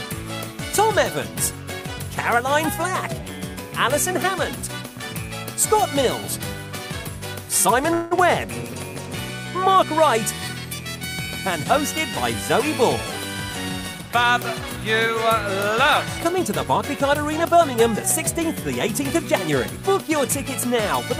Thom Evans, Caroline Flack, Alison Hammond, Scott Mills, Simon Webbe, Mark Wright, and hosted by Zoe Ball. Fab you love. Coming to the Barclaycard Arena, Birmingham, the 16th to the 18th of January. Book your tickets now for the